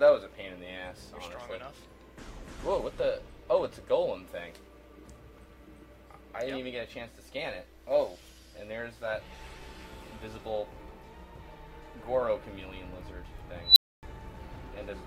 that was a pain in the ass. You're honestly. strong enough. Whoa, what the? Oh, it's a golem thing. I didn't yep. even get a chance to scan it. Oh, and there's that invisible Goro chameleon lizard thing. And this